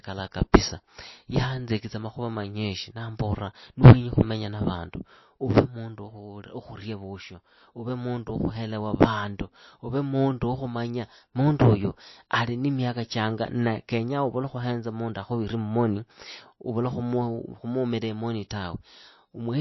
kalaha kapisa, yanzekitsa makhuva manyishi naambola ni wenyi khumenya na vandu uve mundu wa khuria voosho. uve mundu wa khuelewa vandu, uve mundu wa khumanya munduyu ali na miaka changa na kenya uvule khuhenza mundu akhuviri mmoni. uvule khumuumira imoni tawe.